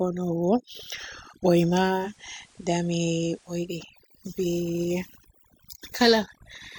koonu woo boyma da mi boydi be kala